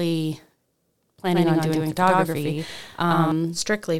planning on doing photography um, strictly